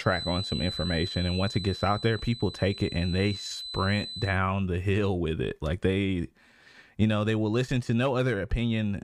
track on some information. And once it gets out there, people take it and they sprint down the hill with it. Like they, you know, they will listen to no other opinion,